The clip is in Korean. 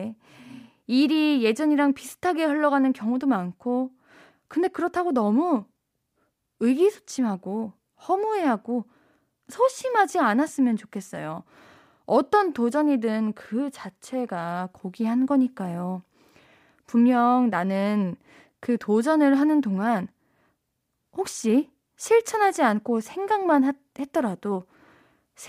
일이 예전이랑 비슷하게 흘러가는 경우도 많고, 근데 그렇다고 너무 의기소침하고 허무해하고 소심하지 않았으면 좋겠어요. 어떤 도전이든 그 자체가 고귀한 거니까요. 분명 나는 그 도전을 하는 동안 혹시 실천하지 않고 생각만 했더라도